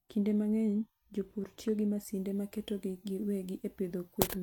Kinde mang'eny, jopur tiyo gi masinde maketogi giwegi e pidho kweth